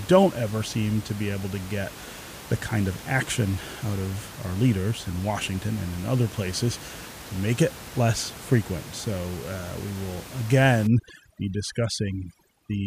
don't ever seem to be able to get the kind of action out of our leaders in Washington and in other places to make it less frequent. So uh, we will again be discussing